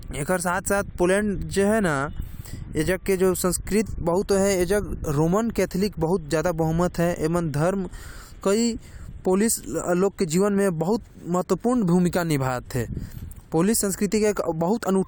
Roman Catholic मन के ज्यादा आबादी हवे, जो अपन धर्म के बहुत